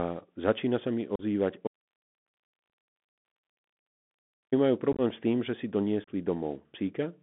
A začína sa mi ozývať majú problém s tým, že si doniesli domov psíka